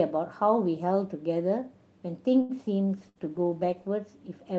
about how we held together when things seems to go backwards if